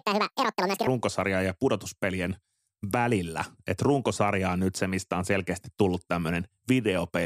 Erittäin hyvä erottelu myöskin runkosarjaa ja pudotuspelien välillä. Että runkosarja on nyt se, mistä on selkeästi tullut tämmöinen videopeli